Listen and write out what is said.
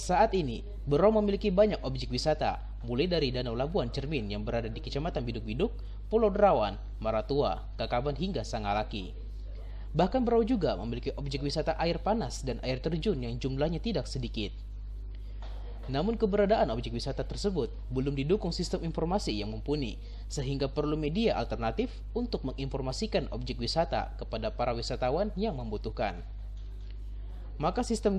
Saat ini, Berau memiliki banyak objek wisata mulai dari Danau Labuan Cermin yang berada di Kecamatan Biduk-Biduk, Pulau Derawan, Maratua, Kakaban hingga Sangalaki. Bahkan Berau juga memiliki objek wisata air panas dan air terjun yang jumlahnya tidak sedikit. Namun keberadaan objek wisata tersebut belum didukung sistem informasi yang mumpuni, sehingga perlu media alternatif untuk menginformasikan objek wisata kepada para wisatawan yang membutuhkan. Maka sistem